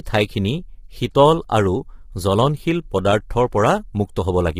ঠাইখিনি শীতল আৰু জ্বলনশীল পদাৰ্থৰ পৰা মুক্ত হ’ব